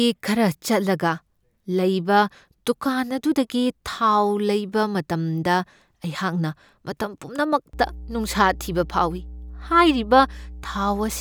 ꯈꯔ ꯆꯠꯂꯒ ꯂꯩꯕ ꯗꯨꯀꯥꯟ ꯑꯗꯨꯗꯒꯤ ꯊꯥꯎ ꯂꯩꯕ ꯃꯇꯝꯗ ꯑꯩꯍꯥꯛꯅ ꯃꯇꯝ ꯄꯨꯝꯅꯃꯛꯇ ꯅꯨꯡꯁꯥ ꯊꯤꯕ ꯐꯥꯎꯢ ꯫ ꯍꯥꯏꯔꯤꯕ ꯊꯥꯎ